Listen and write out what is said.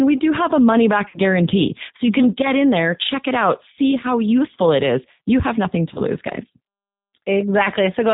we do have a money back guarantee. So you can get in there, check it out, see how useful it is. You have nothing to lose, guys. Exactly. So go